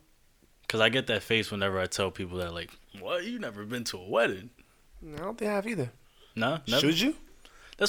Cause I get that face whenever I tell people that like, "What? You never been to a wedding?" I don't think I have either. No. Should you? That's